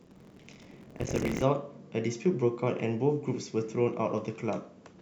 as a result a dispute broke out and both groups were thrown out of the club